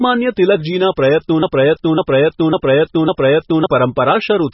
લોકમાન્ય તિલકજીના પ્રયત્નોના પરંપરા શરૂ